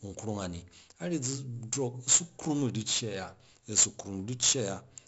nkrung a̱ni a̱ rryi zu drok u su krung u̱ du̱cci a̱ya, ku asu krung u̱ du̱cci a̱ya